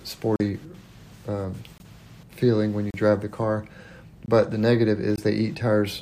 sporty um, feeling when you drive the car, but the negative is they eat tires